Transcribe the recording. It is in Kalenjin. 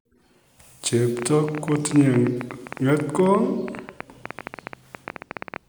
Chepto kotindo ng'etkong'?